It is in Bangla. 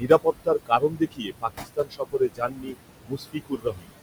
নিরাপত্তার কারণ দেখিয়ে পাকিস্তান সফরে যাননি মুশফিকুর রহিম